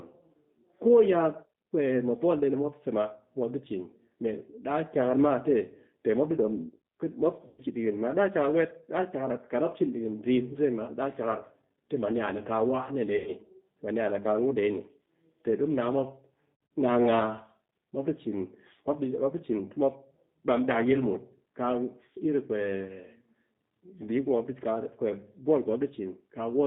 ko ya mi bol dee ma se ku mop ɗi cin daa kikar ma a tɨ pe mop di dom mop ki ɗikin ma daa kikar weet, daa kikar kat mop cin ɗikin rin ku zeen ma daa kikar a tɨ man yi an kaa wane dee ni, kat yi an a ngu dee ni ni, pe ɗi mu naa mop gaa gaa, mop ɗi cin, mop ɗi cin tɨ mop bam dɨ a yil muut, kaa iri bii ku mpo kaa bol ku mop ɗi cin kaa wol